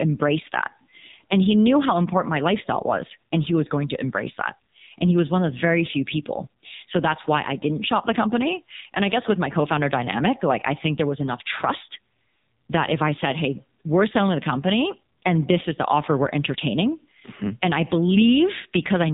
embrace that. And he knew how important my lifestyle was, and he was going to embrace that. And he was one of the very few people. So that's why I didn't shop the company. And I guess with my co founder dynamic, like I think there was enough trust that if I said, hey, we're selling the company and this is the offer we're entertaining. Mm-hmm. And I believe because I